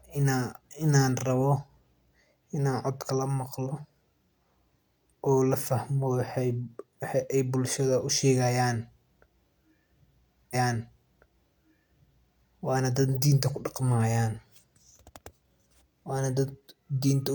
in luqada rawo wana dad dinta kudaqmayan wana dad dibta kudadhalayan sas waye sitha an mesha ku arki hayo waa askari madow dugsi digaga waxee diwata weyn ku kenan cafimaadka iyo wax sosarka digaga cayayankan waxaa ka miid ah cuntaada u cansan una qima badan ee laga helo hilib